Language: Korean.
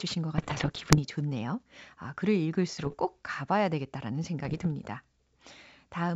주신 것 같아서 기분이 좋네요. 아, 글을 읽을수록 꼭 가봐야 되겠다라는 생각이 듭니다. 다음은